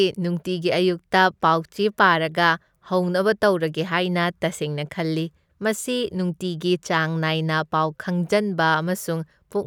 ꯅꯨꯡꯇꯤꯒꯤ ꯑꯌꯨꯛꯇ ꯄꯥꯎ ꯆꯦ ꯄꯥꯔꯒ ꯍꯧꯅꯕ ꯇꯧꯔꯒꯦ ꯍꯥꯏꯅ ꯇꯁꯦꯡꯅ ꯈꯜꯂꯤ꯫ ꯃꯁꯤ ꯅꯨꯡꯇꯤꯒꯤ ꯆꯥꯡ ꯅꯥꯏꯅ ꯄꯥꯎ ꯈꯪꯖꯟꯕ ꯑꯃꯁꯨꯡ